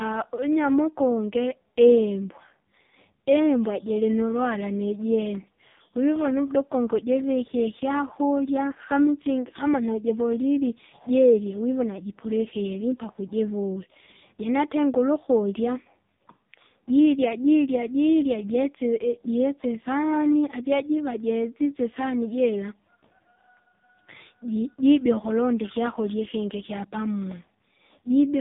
unyama ukunge iimbwa, iimbwa jirinuluhara nijene, wivona umda ukungi ujivikie ikyakurya kama itsingi, kama nujivolili jiirya wivona jipulikili impaka ujivule, jinatengure ukurya, jiirya jiirya jiirya jetsie- i- jetsie isahani, apyajiva jesise isahani jiira, ji- jibia ukulonda ikyakurya ikingi ikyapamunyi. Jibea